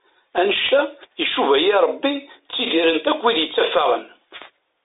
Annect-a icuba-iyi Rebbi ttidiren-t akk wid yetteffaɣen.